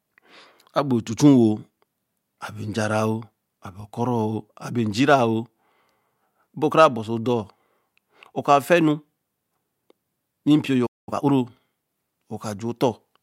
o ka be ocho-choh, a be n- jara ō, ā be o buroō a bī n ejira ō e be ka ra bāan sōo odorh oka fe nu ē npiō yo ca o-ro wen ka ju otor